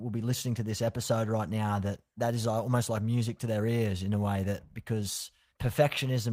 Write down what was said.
will be listening to this episode right now that that is uh, almost like music to their ears in a way that because perfectionism